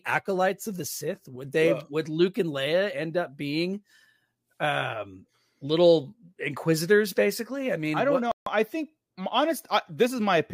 acolytes of the Sith? Would they? Would Luke and Leia end up being um, little inquisitors? Basically, I mean, I don't what- know. I think honest. I, this is my